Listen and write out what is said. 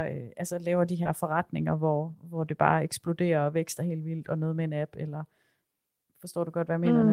øh, altså laver de her forretninger, hvor, hvor det bare eksploderer og vækster helt vildt, og noget med en app, eller forstår du godt, hvad jeg mener, mm. når